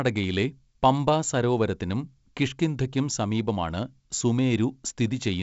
കർണാടകയിലെ പമ്പ സരോവരത്തിനും കിഷ്കിന്ധയ്ക്കും സമീപമാണ് സുമേരു സ്ഥിതി